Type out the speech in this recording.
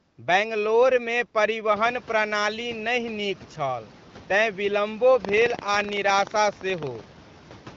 बैंगलोरमे परिवहन प्रणाली नहि नीक छल, तेँ विलम्बो भेल आ निराशा सेहो।